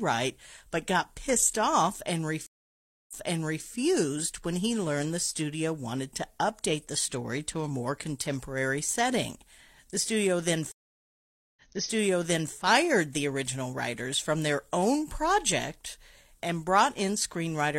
rewrite, but got pissed off and refused when he learned the studio wanted to update the story to a more contemporary setting. The studio then fired the original writers from their own project and brought in screenwriter